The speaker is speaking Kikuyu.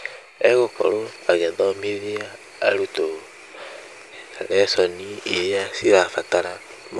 egũkorwo agĩthomithia arutwo lesson irĩa cirabatara